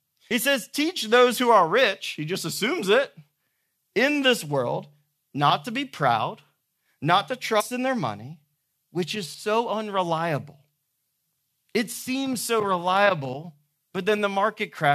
He says, Teach those who are rich, he just assumes it, in this world not to be proud, not to trust in their money, which is so unreliable. It seems so reliable, but then the market